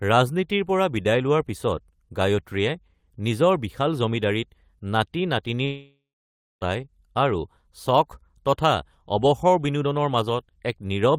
ৰাজনীতিৰ পৰা বিদায় লোৱাৰ পিছত গায়ত্ৰীয়ে নিজৰ বিশাল জমিদাৰিত নাতি-নাতিনীৰ কটাই আৰু চখ তথা অবসৰ-বিনোদনৰ মাজত এক নীৰৱ